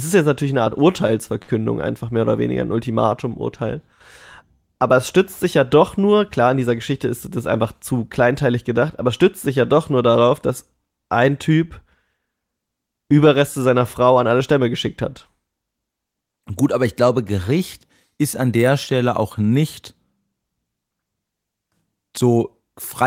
ist jetzt natürlich eine Art Urteilsverkündung, einfach mehr oder weniger ein Ultimatum-Urteil. Aber es stützt sich ja doch nur, klar, in dieser Geschichte ist das einfach zu kleinteilig gedacht, aber stützt sich ja doch nur darauf, dass ein Typ Überreste seiner Frau an alle Stämme geschickt hat. Gut, aber ich glaube, Gericht ist an der Stelle auch nicht so freies